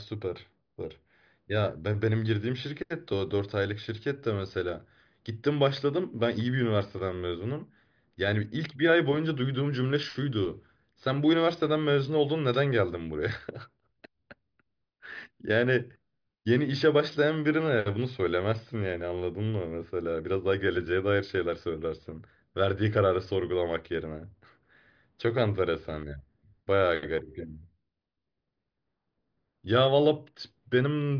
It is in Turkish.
süper. Süper. Ya ben benim girdiğim şirket de o 4 aylık şirket de mesela. Gittim başladım. Ben iyi bir üniversiteden mezunum. Yani ilk bir ay boyunca duyduğum cümle şuydu. Sen bu üniversiteden mezun oldun neden geldin buraya? Yani yeni işe başlayan birine bunu söylemezsin yani anladın mı mesela? Biraz daha geleceğe dair şeyler söylersin. Verdiği kararı sorgulamak yerine. Çok enteresan ya. Bayağı garip. yani. Ya valla t- benim